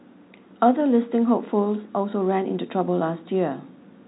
other listing hopefuls also ran into trouble last year